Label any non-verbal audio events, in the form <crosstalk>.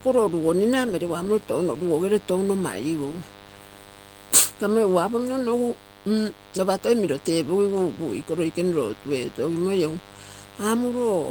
lo lugonila mele egu amulo touno lugogele touno maigou. <noise> Kamo egu apomino nogu m-lopa toi milo tepigigu upui, iko loikene lotu etogimoi egu amulo o,